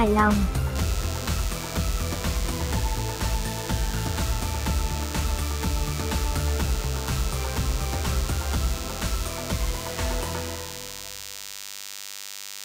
lòng.